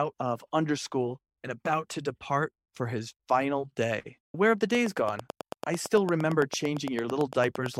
out of underschool and about to depart for his final day. Where have the days gone? I still remember changing your little diapers